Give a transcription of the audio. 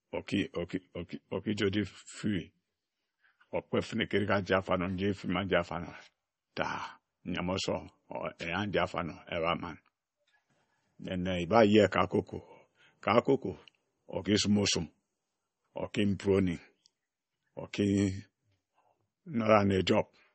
oki oki oki okiji ojifi okpe fene ka erigi ajia afanor njie efim ajia afanor dahh nyam osor or eya nji afanar eba man den ebaye ka cocoa ka cocoa okisum osum okiyim prooning oki nora ane ejok